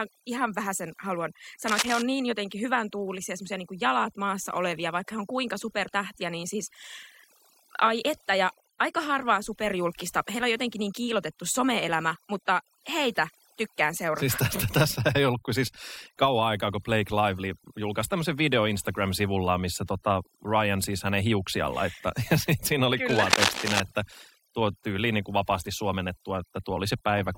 ihan vähän sen haluan sanoa, että he on niin jotenkin hyvän tuulisia, semmoisia niin jalat maassa olevia, vaikka he on kuinka supertähtiä, niin siis ai että. Ja aika harvaa superjulkista. Heillä on jotenkin niin kiilotettu some-elämä, mutta heitä tykkään seurata. Siis tästä, tässä ei ollut kuin siis kauan aikaa, kun Blake Lively julkaisi tämmöisen video Instagram-sivullaan, missä tota Ryan siis hänen hiuksiaan laittaa. Ja sit siinä oli Kyllä. kuvatekstinä, että tuo tyyli niin kuin vapaasti suomennettua, että tuo oli se päivä